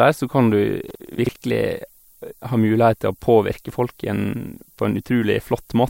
så kan du virkelig ha mulighet til å påvirke folk i en på en utrulig flott måte.